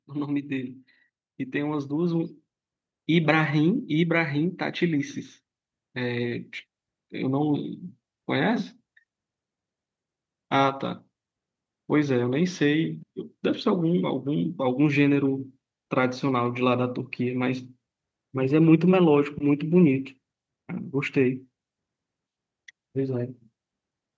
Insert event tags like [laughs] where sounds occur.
[laughs] o nome dele. E tem umas duas, mu- Ibrahim e Ibrahim Tatilices. É, eu não conhece? Ah, tá. Pois é, eu nem sei. Deve ser algum algum algum gênero tradicional de lá da Turquia, mas Mas é muito melódico, muito bonito. Ah, Gostei. Pois é.